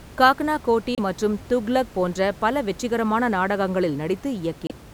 ககானா கோட் மற்றும் துக்ளக் போன்ற பல வெற்றிகரமான நாடகங்களில் நடித்து இயக்கினார்.